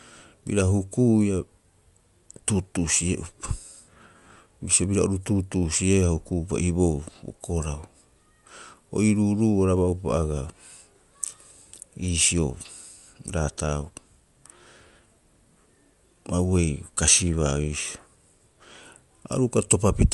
bira hukuiia tuutuusi'e'upa, bisio bira oru tuutuusi'eea huku'upa iboou bo korau. O ii ru'uru'uo araba'upa agaa, iisio raataupa, o a huei kasibaa iisio. Aru uka topapita